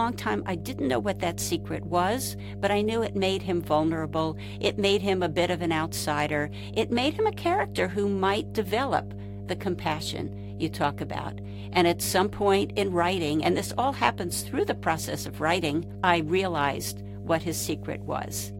time, I didn't know what that secret was, but I knew it made him vulnerable. It made him a bit of an outsider. It made him a character who might develop the compassion you talk about. And at some point in writing, and this all happens through the process of writing, I realized what his secret was.